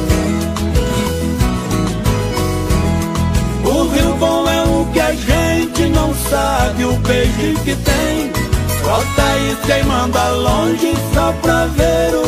O rio bom é o que a gente não sabe, o beijo que tem. Bota isca e manda longe só pra ver o